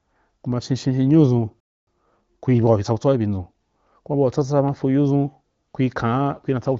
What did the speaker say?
kuma fyenfyen fye nyunu dʒun kuri bau tsa butʃoa ki bye dʒun kuma bau tsatsa ma fo yoo dʒun ku nai tsa